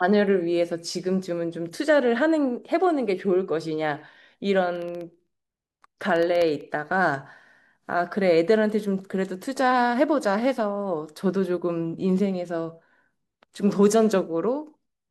자녀를 위해서 지금쯤은 좀 투자를 하는, 해보는 게 좋을 것이냐, 이런 갈래에 있다가, 아, 그래, 애들한테 좀 그래도 투자해보자 해서 저도 조금 인생에서 좀 도전적으로